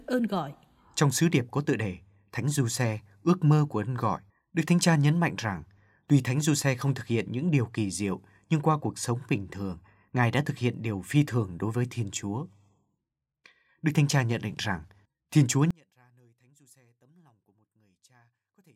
ơn gọi. Trong sứ điệp có tựa đề Thánh Giuse, ước mơ của ơn gọi, Đức Thánh Cha nhấn mạnh rằng, tuy Thánh Giuse không thực hiện những điều kỳ diệu, nhưng qua cuộc sống bình thường – Ngài đã thực hiện điều phi thường đối với Thiên Chúa. Đức Thánh Cha nhận định rằng, Thiên Chúa nhận ra nơi Thánh Du Xe tấm lòng của một người cha có thể